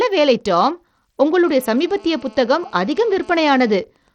வேலை டாம். உங்களுடைய சமீபத்திய புத்தகம் அதிகம் விற்பனையானது,